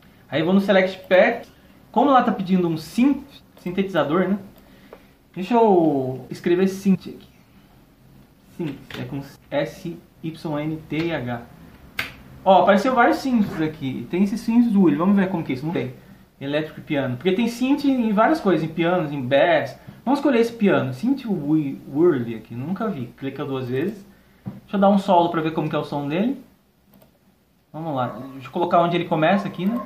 Aí vou no select paths, como lá tá pedindo um synth, sintetizador, né? Deixa eu escrever Synth aqui. Synth, é com S-Y-N-T-H. Ó, apareceu vários synths aqui. Tem esse synth do Will, Vamos ver como que é isso. Nunca usei. Elétrico piano. Porque tem synth em várias coisas. Em pianos, em bass. Vamos escolher esse piano. Synth Whirly aqui. Nunca vi. Clica duas vezes. Deixa eu dar um solo pra ver como que é o som dele. Vamos lá. Deixa eu colocar onde ele começa aqui, né?